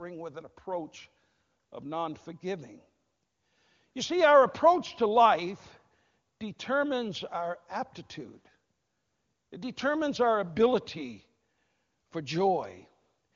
with an approach of non forgiving. You see, our approach to life determines our aptitude, it determines our ability for joy.